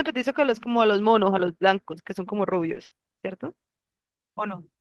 petiso que a los, como a los monos, a los blancos, que son como rubios, ¿cierto? ¿O no?